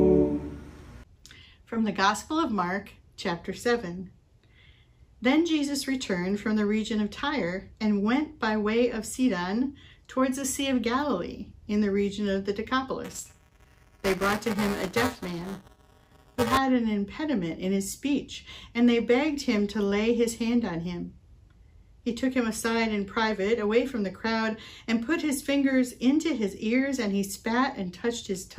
chapter 7. Then Jesus returned from the region of Tyre and went by way of Sidon towards the Sea of Galilee in the region of the Decapolis. They brought to him a deaf man who had an impediment in his speech, and they begged him to lay his hand on him. He took him aside in private, away from the crowd, and put his fingers into his ears, and he spat and touched his